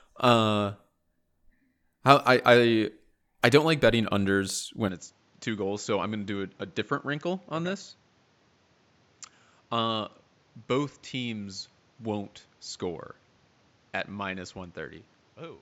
Uh, how I I I don't like betting unders when it's two goals, so I'm going to do a, a different wrinkle on this. Uh, both teams won't score at minus 130. Oh,